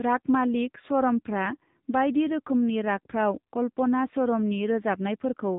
रागमालिक स्वरमफ्रा बायदि रोखोमनि रागफ्राव कल्पना स्वरमनि रोजाबनायफोरखौ